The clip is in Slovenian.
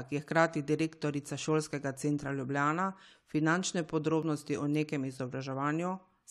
ki je hkrati direktorica Šolskega centra Ljubljana, finančne podrobnosti o nekem izobraževanju